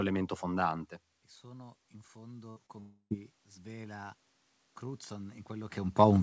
elemento fondante. E sono in fondo come ci svela Cruzon in quello che è un po' un